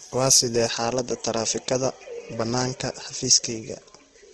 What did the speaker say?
Waa sidee xaalada taraafikada bannaanka xafiiskayga?